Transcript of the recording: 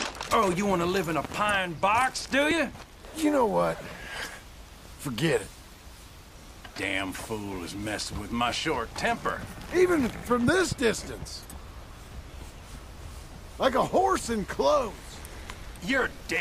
Oh, you want to live in a pine box, do you? You know what? Forget it. Damn fool is messing with my short temper. Even from this distance. Like a horse in clothes. You're